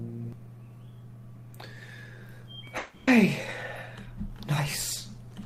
Okay.